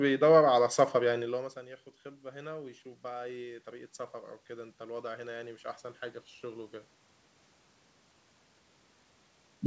بيدور على سفر يعني اللي هو مثلا ياخد خبرة هنا ويشوف بقى ايه طريقة سفر او كده انت الوضع هنا يعني مش احسن حاجة في الشغل وكده